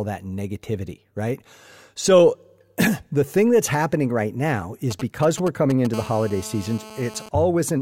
that negativity right so the thing that's happening right now is because we're coming into the holiday seasons it's always an